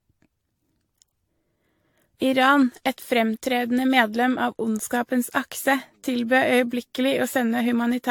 Iran, et fremtredende medlem av ondskapens akse , tilbød øyeblikkelig å sende humanitær